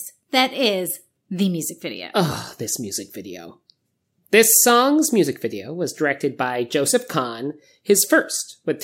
that is the music video. Oh, this music video. This song's music video was directed by Joseph Kahn, his first with